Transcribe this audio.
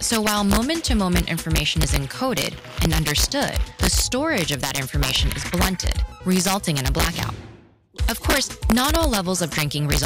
So while moment to moment information is encoded and understood, the storage of that information is blunted, resulting in a blackout. Of course, not all levels of drinking result